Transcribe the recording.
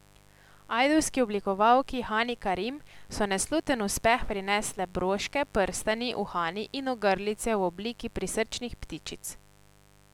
Ajdovski oblikovalki Hani Karim so nesluten uspeh prinesle broške, prstani, uhani in ogrlice v obliki prisrčnih ptičic.